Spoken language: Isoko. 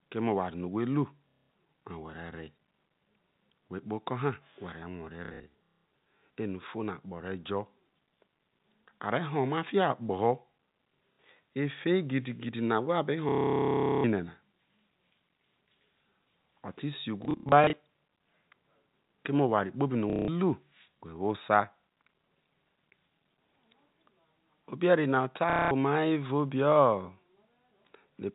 Keme oware no̱ whe̱ ru oye whe̱ re re whe kpoho oko ha whe re rue ore re he ene u fono akpo rejo̱ a re̱ hoo oma fiho̱ akpo̱ ho̱ efe gidigidi no̱ ahwo a behoo nene o ti si uwhu kpai keme oware kpobi no̱ ru whe̱ wo o sa obeeri na tai oma evao obe o